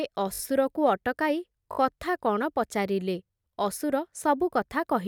ଅସୁରକୁ ଅଟକାଇ କଥା କ’ଣ ପଚାରିଲେ, ଅସୁର ସବୁ କଥା